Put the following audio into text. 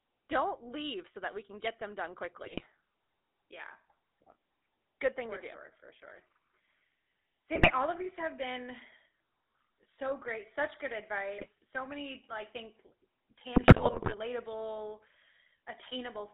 Don't leave so that we can get them done quickly. Yeah. good thing for to do. Sure, for sure. Sammy, all of these have been so great, such good advice, so many like think tangible, relatable, attainable